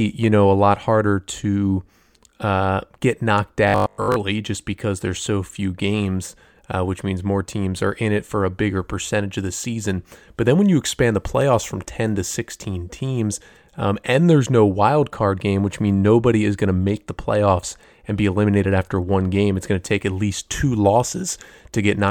you know a lot harder to uh, get knocked out early just because there's so few games uh, which means more teams are in it for a bigger percentage of the season. But then when you expand the playoffs from 10 to 16 teams, um, and there's no wild card game, which means nobody is going to make the playoffs and be eliminated after one game. It's going to take at least two losses to get knocked